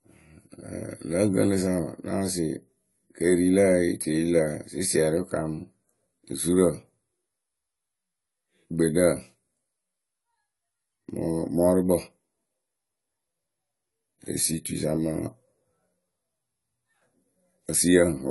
Lǝh gɨŋrǝ sa wǝǝ na wɔsɩ keeri lǝ yǝ yɨ tɨ yɨ lǝ sɩsiɛrɩ yɨ kaamǝ zurǝ, gbeɖǝ, mɨ mɔɔrʊkpǝ, esituyǝ sa mɨ, esiyǝ